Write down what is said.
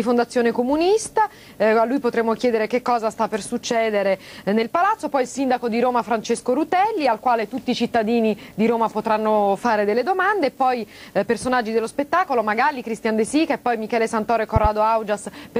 Rifondazione Comunista. Eh, a lui potremo chiedere che cosa sta per succedere eh, nel palazzo. Poi il sindaco di Roma Francesco Rutelli, al quale tutti i cittadini di Roma potranno fare delle domande. Poi eh, personaggi dello spettacolo, Magalli, Cristian De Sica e poi Michele Santoro e Corrado Augias per